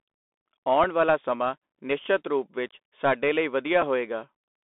ਆਉਣ ਵਾਲਾ ਸਮਾਂ ਨਿਸ਼ਚਤ ਰੂਪ ਵਿੱਚ ਸਾਡੇ ਲਈ ਵਧੀਆ ਹੋਏਗਾ।